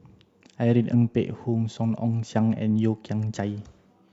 Irene Ng Phek Hoong Song Ong Siang and Yeo Kian Chai